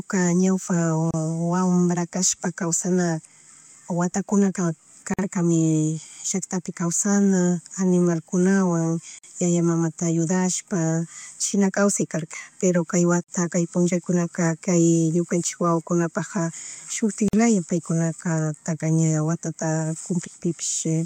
ñuka ñawpa wambra kashpa kawsana watakunaka karkami llacktapi kawsana animalkunawan yaya, mamata ayudashpa shina kawsay karaka pero kay wata kay punllakuna kay ñukanchik wawakunapaja shuktik laya paykunaka taka ña watata cumplikpipish